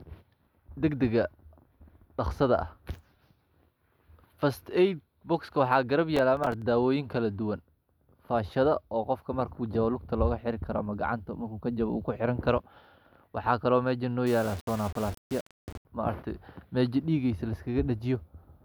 dagdag ah dakhsada ah.past 8 box waxa garab yela maaragti daawoyin kaladuwan fahshadha oo qofka maaragti lugta logaheri Karo ama gacanta marku kajaba oo kuherani Karo. Waxa Kalo mesha noyela sonaplastya maaragti hajdiigiisa liskigadijiyo,